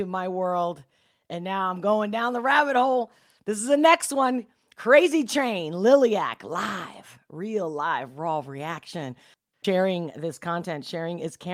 my world, and now I'm going down the rabbit hole. This is the next one. Crazy Train, Liliac, live, real live, raw reaction sharing this content. Sharing is